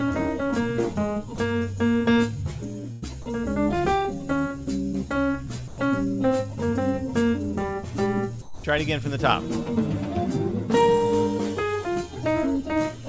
try it again from the top.